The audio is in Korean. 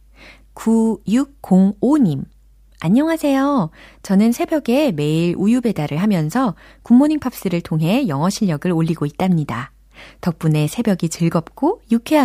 9605님. 안녕하세요. 저는 새벽에 매일 우유 배달을 하면서 굿모닝 팝스를 통해 영어 실력을 올리고 있답니다. 덕분에 새벽이 즐겁고